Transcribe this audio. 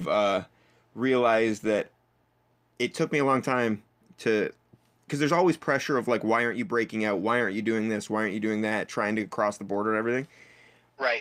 uh, realized that it took me a long time to because there's always pressure of like why aren't you breaking out why aren't you doing this why aren't you doing that trying to cross the border and everything Right.